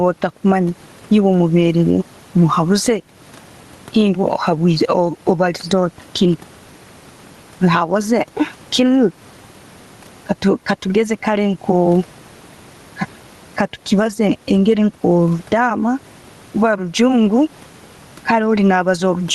orwatukumanya, eiwe mubirereho, muhabuze, ngu obalize otta kinu. Muhabuzi, kinu, katugeze kare nke katubaze engeri nko rudaama, orba rujungu. Haroho oli nabaza